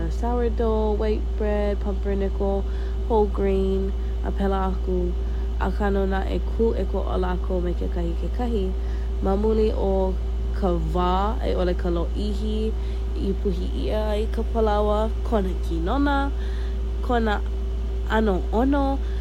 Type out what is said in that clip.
sour dough, white bread, pumpernickle, whole grain, a pēlā aku a ka no naʻe e kū e ko o lākou i kekahi kekahi ma muli o ka wā aiʻole ka lōʻihi ipuhi ia ai ka palaoa kona kinona, kona ʻano ʻono,